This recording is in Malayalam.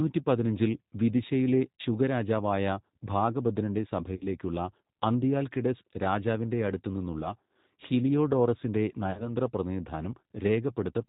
പതിനഞ്ചിൽ, വിദിശയിലെ ശുഗ രാജാവായ ഭാഗഭദ്രൻ്റെ സഭയിലേക്കുള്ള അന്തിയാൽകിഡസ് രാജാവിൻ്റെ അടുത്തുനിന്നുള്ള ഹിലിയോഡോറസിൻ്റെ നയതന്ത്ര പ്രതിനിധാനം രേഖപ്പെടുത്തപ്പെട്ടിട്ടുള്ളത്.